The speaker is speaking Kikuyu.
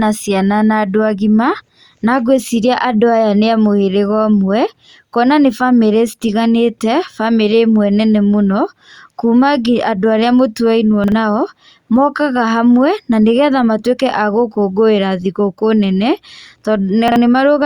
ciana na andũ agima na ngwĩciria andũ aya nĩ a mũhĩrĩga ũmwe kuona nĩ bamirĩ citiganĩte, bamĩrĩ ĩmwe nene mũno kuma ngi andũ arĩa mũtuainwo nao mokaga hamwe na nĩgetha matwĩke a gũkũngũĩra thigũkũ nene, tondũ nao nĩmarũgamĩte